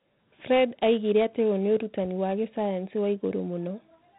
Friede oigire ati ũyũ nĩ ũrutani wa gĩcayanici wa igũrũ mũno.